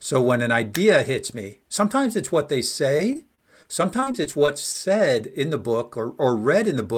So when an idea hits me, sometimes it's what they say, sometimes it's what's said in the book or, or read in the